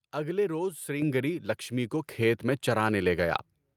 اگلے روز سرنگیری لکشمی کو کھیت میں چَرانے لے گیا۔